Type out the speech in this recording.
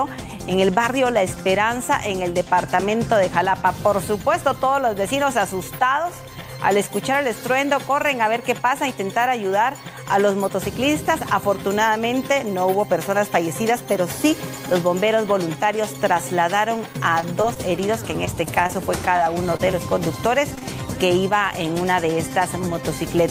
en el barrio La Esperanza, en el departamento de Jalapa. Por supuesto, todos los vecinos asustados al escuchar el estruendo corren a ver qué pasa, e intentar ayudar a los motociclistas. Afortunadamente no hubo personas fallecidas, pero sí los bomberos voluntarios trasladaron a dos heridos, que en este caso fue cada uno de los conductores que iba en una de estas motocicletas.